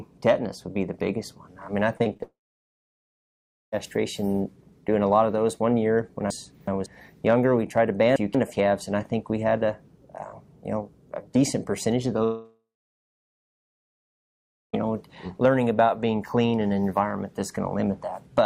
tetanus would be the biggest one. I mean, I think castration, doing a lot of those. One year when I was younger, we tried to ban a few calves, and I think we had a, uh, you know, a decent percentage of those you know, mm -hmm. learning about being clean in an environment that's going to limit that. But